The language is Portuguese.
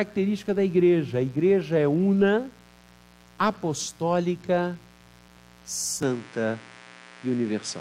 característica da igreja. A igreja é una, apostólica, santa e universal.